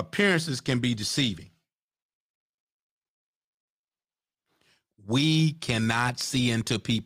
appearances can be deceiving we cannot see into people's